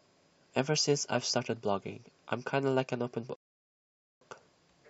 ever since I've started blogging I'm kinda like an open book